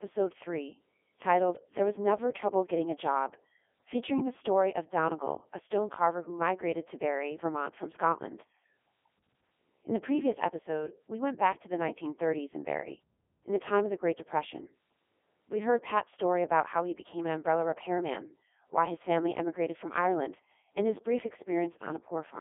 episode three, titled There Was Never Trouble Getting a Job, featuring the story of Donegal, a stone carver who migrated to Barre, Vermont from Scotland. In the previous episode, we went back to the 1930s in Barre, in the time of the Great Depression. We heard Pat's story about how he became an umbrella repairman, why his family emigrated from Ireland, and his brief experience on a poor farm.